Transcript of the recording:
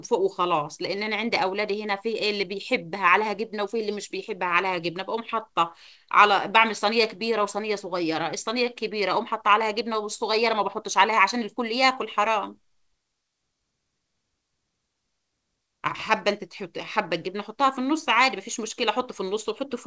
فوق وخلاص لان انا عندي اولادي هنا في إيه اللي بيحبها عليها جبنه وفي اللي مش بيحبها عليها جبنه بقوم حاطه على بعمل صينيه كبيره وصينيه صغيره الصينيه الكبيره اقوم حاطه عليها جبنه والصغيره ما بحطش عليها عشان الكل ياكل حرام حابه انت تحط حابه الجبنه حطها في النص عادي مفيش مشكله حط في النص وحط